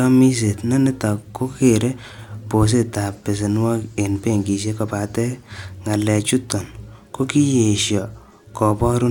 koyomiset ,ne niton kokere bosetab besenwogik en benkisiek, kobaten ngalechuton kokiyesho koborunetab